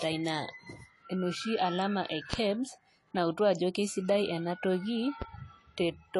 ina enoshi alama e KEBS nautu ajo keisidai enatoki te